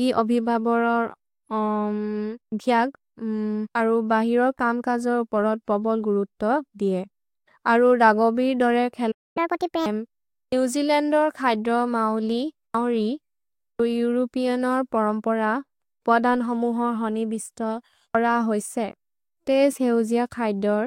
अभिबबरोर् घिअग् अरु बहिरो कम्कजोर् परत् पबल् गुरुत्तो दिए। अरु रगोबि दोरेर् खेलोर् पोति प्रेम् नेव् जेअलन्दोर् खैद्रो मओलि मओरि अरु एउरोपिओनोर् परम्पर पदन् हमुहो होनि बिस्तो ओर होइस्ते। तेस् हेउजिअ खैद्रो